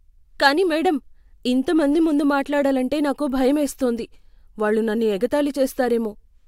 కానీ మేడమ్, ఇంత మంది ముందు మాట్లాడాలంటే నాకు భయమేస్తోంది. వాళ్ళు నన్ను ఎగతాళి చేస్తారేమో.